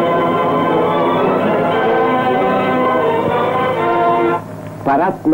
Парад на